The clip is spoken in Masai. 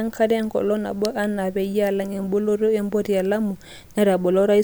lenkare enkolong nabo enaa peyie elang eboloto empoti e Lamu natabolo orais